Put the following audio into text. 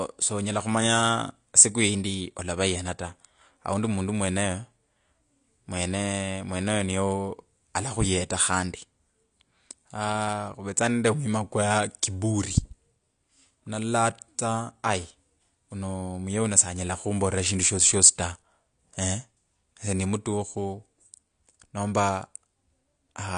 sonyela khumanya siku yindi olava yena ta aundi mundu mwenoyo mwene mwenoyo niye u alakhuyeta khandi aa khuvetsa nende omwima kwa kiburi nalola tsa aii uno muye uno sanyela khumborera shindu